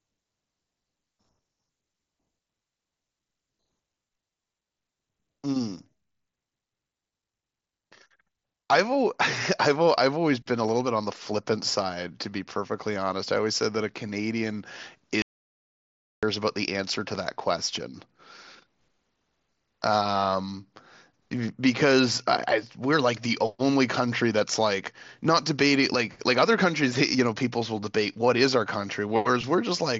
Mm. I've al I've al I've always been a little bit on the flippant side, to be perfectly honest. I always said that a Canadian is cares about the answer to that question. Um, because I, I we're like the only country that's like not debating like like other countries you know peoples will debate what is our country whereas we're just like